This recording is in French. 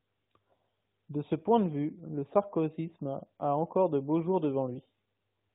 De ce point de vue, le sarkozysme a encore de beaux jours devant lui.